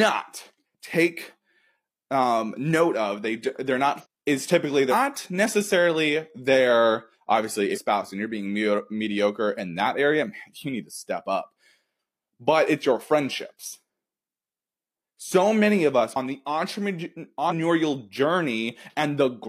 not take um, note of, they d- they're not is typically not necessarily their obviously spouse and you're being me- mediocre in that area, man, you need to step up. But it's your friendships. So many of us on the entre- entrepreneurial journey and the